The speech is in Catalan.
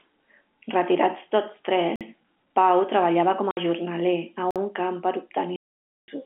Retirats tots tres, Pau treballava com a jornaler a un camp per obtenir recursos.